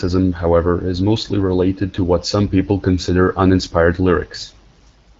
however, is mostly related to what some people consider "uninspired lyrics".